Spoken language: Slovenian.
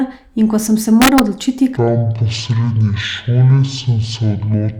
in ko sem se moral odločiti, kam po srednji šoli, sem se